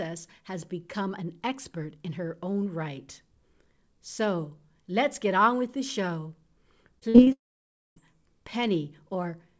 has become an expert in her own right. So, let's get on with the show. Please Penny or